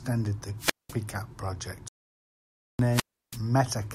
extended the Copycat project name "Metacat".